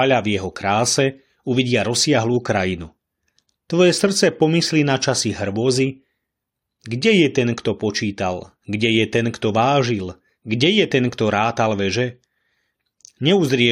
v jeho kráse, uvidia rozsiahlú krajinu. Tvoje srdce pomyslí na časy hrôzy, kde je ten, kto počítal? Kde je ten, kto vážil? Kde je ten, kto rátal veže? Neuzrieš